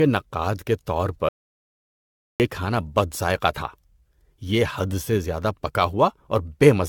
نقاد کے طور پر، لیے کھانا بد ذائقہ تھا۔ یہ حد سے زیادہ پکا ہوا اور بے مزہ